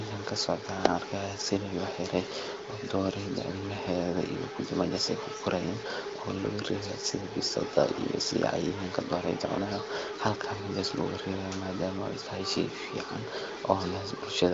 meshan kasocda aan arkihyaa silig laxirey dooreda ilmahedha iyo kudi meshaa ay kukorayaan oo loogarebayo sidha bisad iyo cayayanka doroda cunaayo halka ber loogarebayo madaama ey tahay shey fican oo bulshada